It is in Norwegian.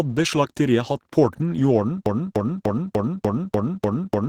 Hadde slakteriet hatt porten i orden,